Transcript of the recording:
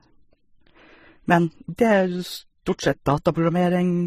Men, det er stort sett dataprogrammering.